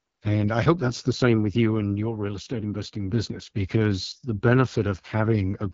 And I hope that's the same with you and your real estate investing business, because the benefit of having a